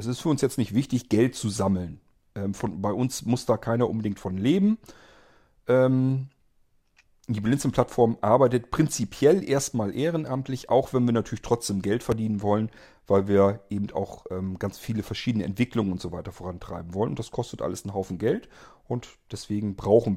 es ist für uns jetzt nicht wichtig, Geld zu sammeln. Ähm, von, bei uns muss da keiner unbedingt von leben. Ähm, die Blinzeln-Plattform arbeitet prinzipiell erstmal ehrenamtlich, auch wenn wir natürlich trotzdem Geld verdienen wollen, weil wir eben auch ähm, ganz viele verschiedene Entwicklungen und so weiter vorantreiben wollen. Und das kostet alles einen Haufen Geld und deswegen brauchen